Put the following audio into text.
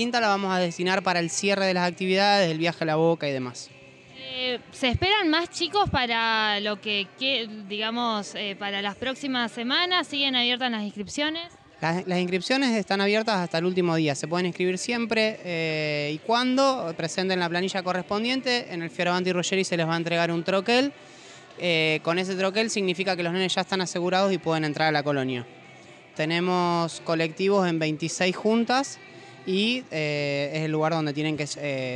quinta la vamos a destinar para el cierre de las actividades, el viaje a la boca y demás. Eh, ¿Se esperan más chicos para lo que, digamos, eh, para las próximas semanas? ¿Siguen abiertas las inscripciones? Las, inscripciones están abiertas hasta el último día. Se pueden inscribir siempre eh, y cuando presenten la planilla correspondiente. En el Fioravanti Ruggeri se les va a entregar un troquel. con ese troquel significa que los nenes ya están asegurados y pueden entrar a la colonia. Tenemos colectivos en 26 juntas y es el lugar donde tienen que